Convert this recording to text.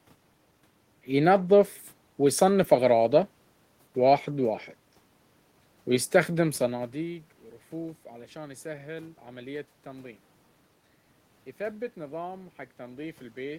ينظف ويصنف أغراضه واحدة واحدة، ويستخدم صناديق ورفوف عشان يسهل التنظيم, يثبت نظام حق تنظيف البيت